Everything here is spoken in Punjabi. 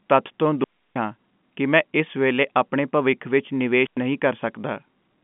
ਤੱਥ ਤੋਂ ਹਾਂ ਕਿ ਮੈਂ ਇਸ ਵੇਲੇ ਆਪਣੇ ਭਵਿੱਖ ਵਿੱਚ ਨਿਵੇਸ਼ ਨਹੀਂ ਕਰ ਸਕਦਾ।